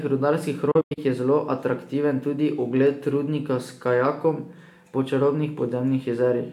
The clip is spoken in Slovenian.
rudarskih rovih je zelo atraktiven tudi ogled rudnika s kajakom po čarobnih podzemnih jezerih.